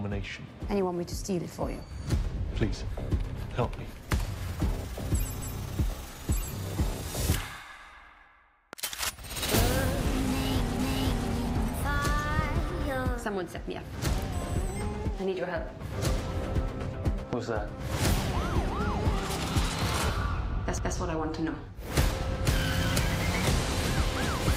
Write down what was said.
abomination. And you want me to steal it for you? Please, help me. Someone set me up. I need your help. Who's that? what I want to know.